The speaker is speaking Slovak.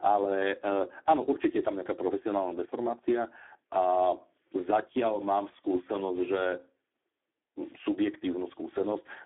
Ale e, áno, určite je tam nejaká profesionálna deformácia a zatiaľ mám skúsenosť, že hm, subjektívnu skúsenosť,